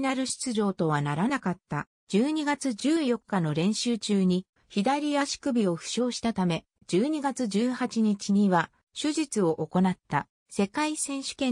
ナル出場とはならなかった。12月14日の練習中に左足首を負傷したため、12月18日には手術を行った。世界選手権